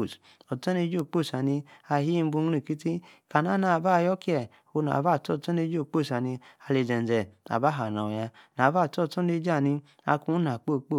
ostronejie, okposi-ani, aheei, nbuu yie-kie-tie, kana nua aba yor hee, oh naa, ba ostronejie okposi ani, ali zezee aba haa nor-yaa, na-ba ostronejie, ari akuma kpo kpo,